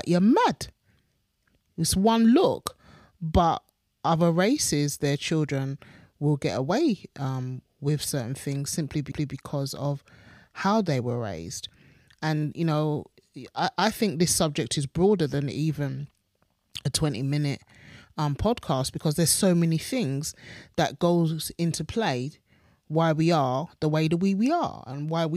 like you're mad. It's one look, but other races, their children will get away um, with certain things simply because of how they were raised. And, you know, I, I think this subject is broader than even a 20 minute um, podcast because there's so many things that goes into play why we are the way that we, we are and why we